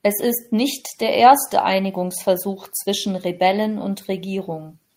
Es ist nicht der erste Einigungsversuch zwischen Rebellen und Regierung.